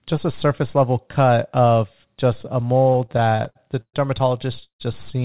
just a surface level cut of just a mole that the dermatologist just